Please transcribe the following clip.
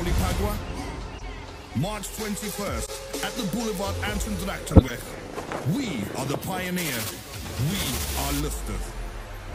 Phagwa? March 21st at the Boulevard Anton Drachtenweg. We are the pioneer. We listeners.